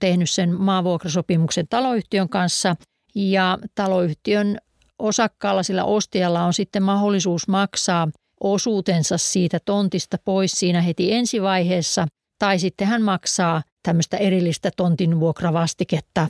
tehnyt sen maavuokrasopimuksen taloyhtiön kanssa ja taloyhtiön osakkaalla, sillä ostajalla on sitten mahdollisuus maksaa osuutensa siitä tontista pois siinä heti ensivaiheessa, tai sitten hän maksaa tämmöistä erillistä tontin vuokravastiketta